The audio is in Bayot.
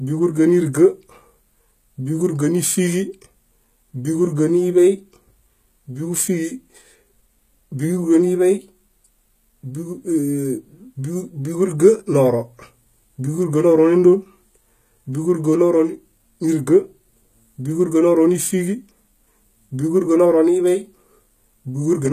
bíġuriġaniriga, bíġuriġanifiġi, bíġuriġa niḃey, bíġufiġi, bíġuriġa niḃey, ii- áa- bíġuriġa noro, bíġuriġa noro níriga, bíġuriġa noro nífiġi, bíġuriġa noroniḃey, bíġuriġa